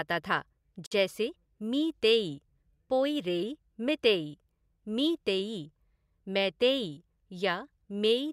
जाता था, जैसे मी तेई, पोइरेई मितेई, मीतेई, मैतेई या